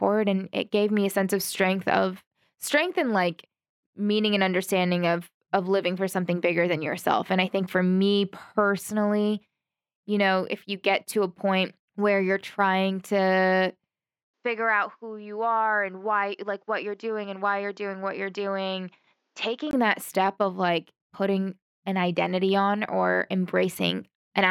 forward and it gave me a sense of strength of strength and like meaning and understanding of, of living for something bigger than yourself. And I think for me personally, you know, if you get to a point where you're trying to figure out who you are and why, like what you're doing and why you're doing what you're doing, taking that step of like putting an identity on or embracing an